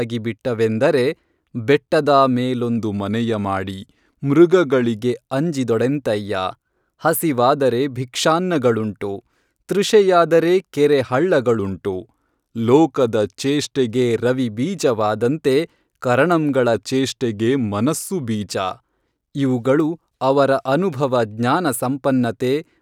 ಜನಜನಿತವಾಗಿಬಿಟ್ಟವೆಂದರೆ ಬೆಟ್ಟದಾ ಮೇಲೊಂದು ಮನೆಯ ಮಾಡಿ, ಮೃಗಗಳಿಗೆ ಅಂಜಿದೊಡೆಂತಯ್ಯಾ, ಹಸಿವಾದರೆ ಭಿಕ್ಷಾನ್ನಗಳುಂಟು, ತೃಷೆಯಾದರೆ ಕೆರೆ ಹಳ್ಳಗಳುಂಟು, ಲೋಕದ ಚೇಷ್ಟೆಗೆ ರವಿ ಬೀಜವಾದಂತೆ, ಕರಣಂಗಳ ಚೇಷ್ಟೆಗೆ ಮನಸ್ಸು ಬೀಜ, ಇವುಗಳು ಅವರ ಅನುಭವ ಜ್ಞಾನ ಸಂಪನ್ನತೆ